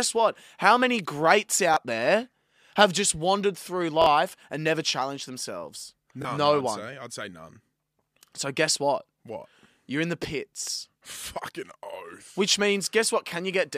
Guess what? How many greats out there have just wandered through life and never challenged themselves? No, no I'd one. Say. I'd say none. So guess what? What? You're in the pits. Fucking oath. Which means, guess what? Can you get